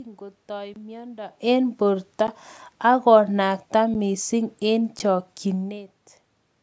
yekingotoi mnyendo eng borto ako nakta missing eng chokyinet.